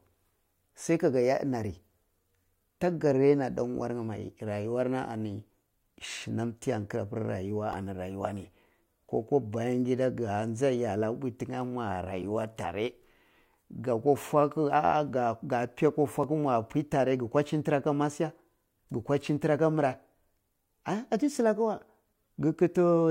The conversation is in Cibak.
se kaga iya inari tagu raina dan uwar nye mai rayuwar asina an nam tiya girapir rayum a rani rayuwa ni koh koh bayangida ga njai yalla npayi tin ye mwa rayuwa tare gakwa fwakwu ah ga piya kura fwa kwu mwa pi tare gi kwajinitira ka masi ya gi kwai juitira ka mira adi silaka gi kiti